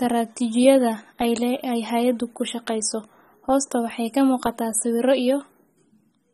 istirajiyada ay hayada kushaqeyso , hosta waa kamuqdah sawiro iyo.